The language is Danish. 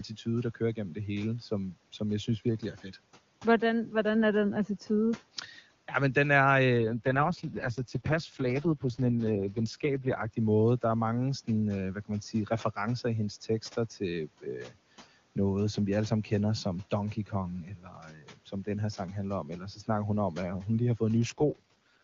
attitude, der kører gennem det hele, som, som jeg synes virkelig er fedt. Hvordan, hvordan er den attitude? Ja, men den er, øh, den er også altså, tilpas flabet på sådan en øh, venskabelig-agtig måde. Der er mange sådan, øh, hvad kan man sige, referencer i hendes tekster til øh, noget, som vi alle sammen kender som Donkey Kong, eller øh, som den her sang handler om. Eller så snakker hun om, at hun lige har fået nye sko,